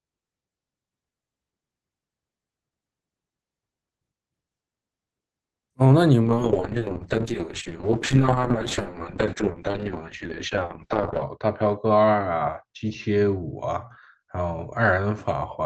哦，那你有没有玩这种单机游戏？我平常还蛮喜欢玩但这种单机游戏的，像大表大飘哥二啊、GTA 五啊，还有二人法